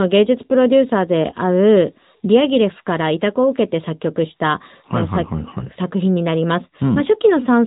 芸術プロデューサーであるディアギレフから委託を受けて作曲した、作品になります。うん、まあ、初期の3